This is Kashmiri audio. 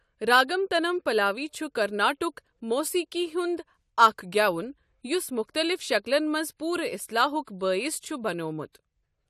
راگم تنم پلاوی چھُ کرناٹک موسیقی ہُنٛد اکھ گٮ۪وُن یُس مُختٔلِف شکلَن منٛز پوٗرٕ اصلاحُک بٲعث چھُ بنٛیوٚومُت۔